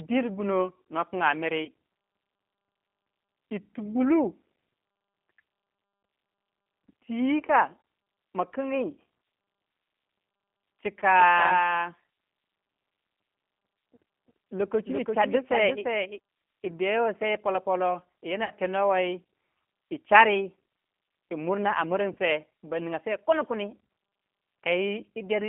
biri guno no king amiri. irtu twi yika ma kingi chika. Lokachi wi car di sai wu polo polo yi yanda tenor wai. Yi chari yi murna a miringi se, ba ninga sai kuni kuni. kayi deri